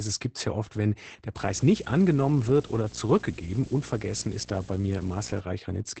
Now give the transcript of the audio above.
gibt es ja oft, wenn der Preis nicht angenommen wird oder zurückgegeben. Unvergessen ist da bei mir Marcel reich